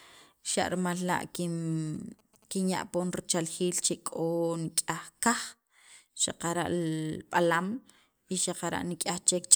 xa' rimal la' kin kinya' poon richaljiil che k'o nik'yaj kaj xaqara' li b'alaam, y xaqara' chek